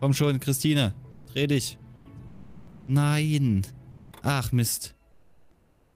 Komm schon, Christine. Dreh dich. Nein. Ach, Mist.